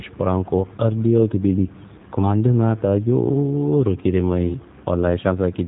šukurongowo ardiyi kumandinga ta jowuro kida mayi. Wallayi šans akediya